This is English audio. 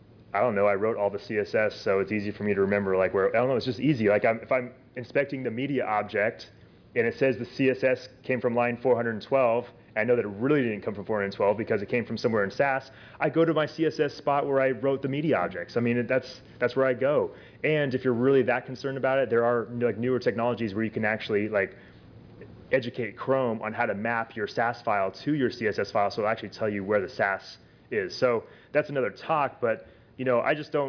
I don't know, I wrote all the CSS, so it's easy for me to remember like where, I don't know, it's just easy. Like I'm, if I'm inspecting the media object, and it says the CSS came from line 412, I know that it really didn't come from 412 because it came from somewhere in Sass. I go to my CSS spot where I wrote the media objects. I mean, that's that's where I go. And if you're really that concerned about it, there are like newer technologies where you can actually like educate Chrome on how to map your Sass file to your CSS file, so it'll actually tell you where the Sass is. So that's another talk, but you know, I just don't